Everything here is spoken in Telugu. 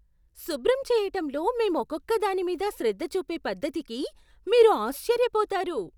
శుభ్రం చేయటంలో మేం ఒక్కొక్క దాని మీద శ్రద్ధ చూపే పద్ధతికి మీరు ఆశ్చర్యపోతారు.